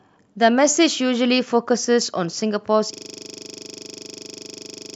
the message usually focuses on Singapore's